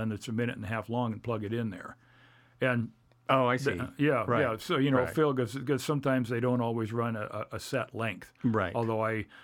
that's a minute and a half long and plug it in there. And Oh, I see. The, uh, yeah, right. yeah. So you know, right. fill, because sometimes they don't always run a, a set length. Right. Although I